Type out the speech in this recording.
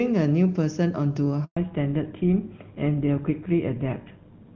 bring a new person onto a high standard team and they'll quickly adapt